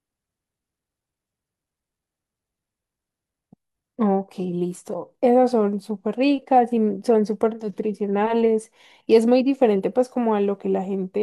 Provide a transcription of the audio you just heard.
Ok, listo. Esas son súper ricas y m- son súper nutricionales y es muy diferente pues como a lo que la gente